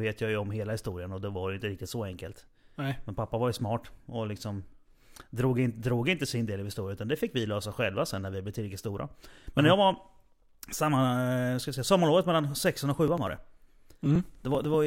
vet jag ju om hela historien och det var ju inte riktigt så enkelt. Nej. Men pappa var ju smart och liksom drog, in, drog inte sin del i historien utan det fick vi lösa själva sen när vi blev tillräckligt stora. Men när mm. jag var samma, eh, ska säga, sommarlovet mellan sexan och sjuan var det. Mm. Det, var, det, var